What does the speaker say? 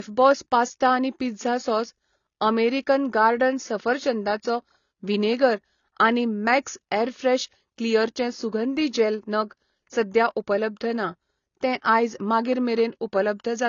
Chef Boss pasta आनी pizza sauce, American garden सफरचंदाचो vinegar आनी मॅक्स ऍरफ्रेश क्लिअरचे सुगंधी जॅल नग सद्या उपलब्ध ना, ते आयज मागीर मेरेन उपलब्ध